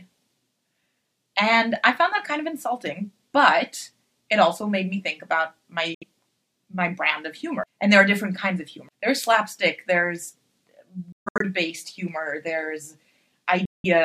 And I found that kind of insulting, but it also made me think about my my brand of humor. And there are different kinds of humor. There's slapstick, there's word-based humor, there's idea